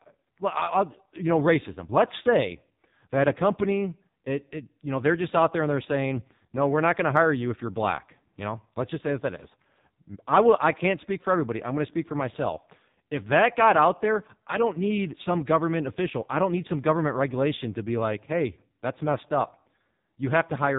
I'll, you know, racism. Let's say that a company, it, it, you know, they're just out there and they're saying, no, we're not going to hire you if you're black. You know, let's just say that that is. I will. I can't speak for everybody. I'm going to speak for myself. If that got out there, I don't need some government official. I don't need some government regulation to be like, hey, that's messed up. You have to hire